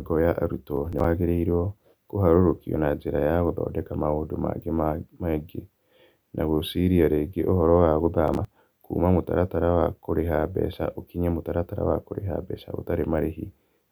ya Arutwo nĩ wagĩrĩirwo kũharũrũkio na njĩra ya gũthondeka maũndũ mangĩ mangĩ, na gũciria rĩngĩ ũhoro wa gũthama kuuma mũtaratara wa kũrĩha mbeca ũkinye mũtaratara wa kũrĩha mbeca ũtarĩ marĩhi